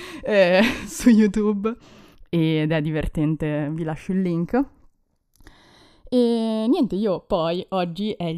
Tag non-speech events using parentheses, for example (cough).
(laughs) eh, (laughs) su YouTube ed è divertente, vi lascio il link. E niente, io poi oggi è il